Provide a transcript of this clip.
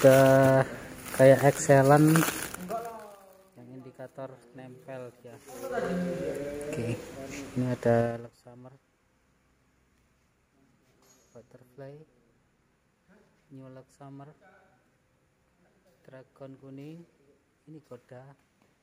sudah kayak excellent yang indikator nempel ya. oke ini ada summer butterfly new summer dragon kuning ini goda